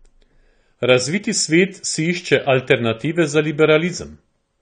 Razviti svet si išče alternative za liberalizem.